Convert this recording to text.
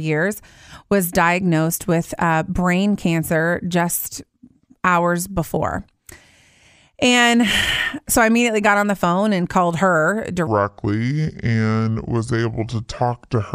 years, was diagnosed with uh, brain cancer just hours before. And so I immediately got on the phone and called her directly and was able to talk to